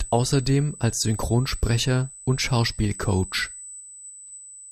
außerdem als Synchronsprecher und Schauspielcoach.